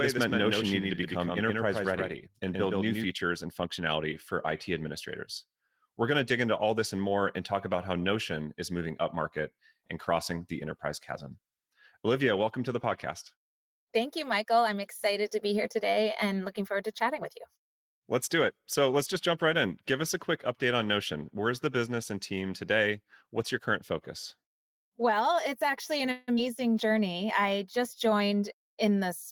way, this meant Notion needed to become enterprise ready and build new features and functionality for IT administrators. We're going to dig into all this and more and talk about how Notion is moving upmarket and crossing the enterprise chasm. Olivia, welcome to the podcast. Thank you, Michael. I'm excited to be here today and looking forward to chatting with you. Let's do it. So let's just jump right in. Give us a quick update on Notion. Where's the business and team today? What's your current focus? Well, it's actually an amazing journey. I just joined in the